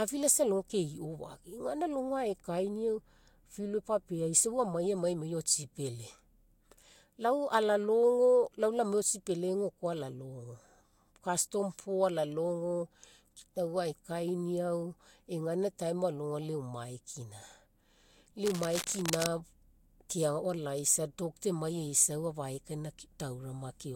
lafilaisa alogai keiofake gaina alogai aekainiau philo epapeaisau amai amai otsipele. Lau ala logo lau lamai otsipele auga oko alalogo, custom puo alalogo, lau aekainiau wgaina time alogai leu mae kina. Leu mae kina, keaga ao ala'isa doctor emai eisau afaekaina taurama keoma.